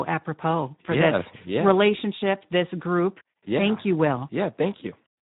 apropos for yeah, this yes. relationship, this group. Yeah. Thank you, Will. Yeah, thank you.